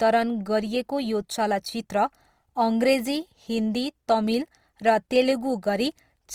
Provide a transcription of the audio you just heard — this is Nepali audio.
वितरण गरिएको यो चलचित्र अङ्ग्रेजी, हिन्दी, तमिल र तेलुगु गरी